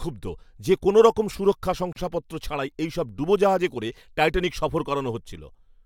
ক্ষুব্ধ যে কোনোরকম সুরক্ষা শংসাপত্র ছাড়াই এইসব ডুবোজাহাজে করে টাইটানিক সফর করানো হচ্ছিল।